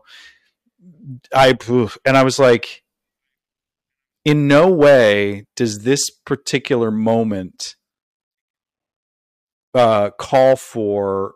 I and I was like, in no way does this particular moment uh, call for